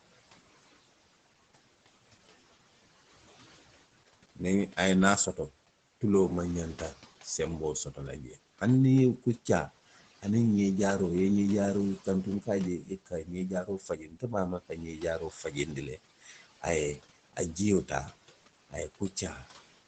Niŋ a ye naa soto. tuloo maŋ ňanta senboo soto la jee. Haniŋ i ye kuccaa aniŋ ňee jaaroo, i ye ňee jaaroo, kantuŋ nka a je, i ka ňee jaaroo faji, nte baamaa ka ňee jaaroo fajindi le a jiol taa, a ye kuccaa